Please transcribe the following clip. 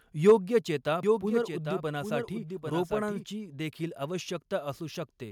योग्य चेता पुनर्उद्दीपनासाठी रोपणांची देखील आवश्यकता असू शकते.